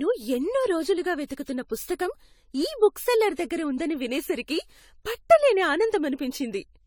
ఎన్నో రోజులుగా వెతుకుతున్న పుస్తకం ఈ బుక్ సెల్లర్ దగ్గర ఉందని వినేసరికి పట్టలేని ఆనందమనిపించింది!